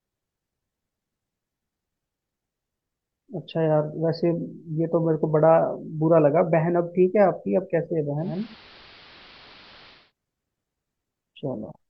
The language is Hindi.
अच्छा यार वैसे ये तो मेरे को बड़ा बुरा लगा बहन अब ठीक है आपकी अब कैसे है बहन चलो